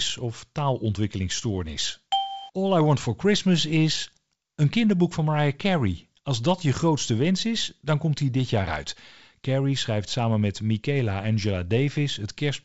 of taalontwikkelingsstoornis. All I Want for Christmas is een kinderboek van Mariah Carey als dat je grootste wens is, dan komt hij dit jaar uit. Carrie schrijft samen met Michaela Angela Davis het kerstboek